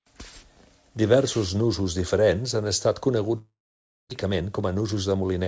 Diversos nusos diferents han estat coneguts històricament com a nusos de moliner.